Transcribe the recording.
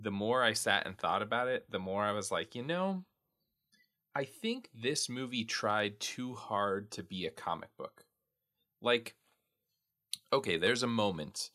the more I sat and thought about it, the more I was like, you know, I think this movie tried too hard to be a comic book. Like, okay, there's a moment